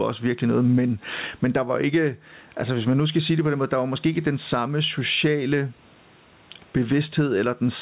også virkelig noget, men, men der var ikke... Altså, hvis man nu skal sige det på den måde, der var måske ikke den samme sociale bevidsthed, eller den